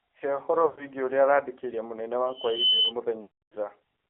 Hee ũhoro wĩigĩĩ ũrĩa arandĩkĩire mũnene wakwa i-mīrū mũthenya ira.